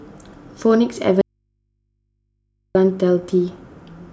Phoenix Avenue Jalan Teliti